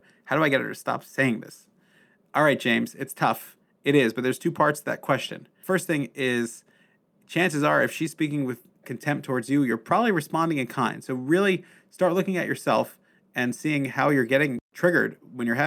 How do I get her to stop saying this? All right, James, it's tough. It is, but there's two parts to that question. First thing is chances are if she's speaking with contempt towards you, you're probably responding in kind. So really start looking at yourself and seeing how you're getting triggered when you're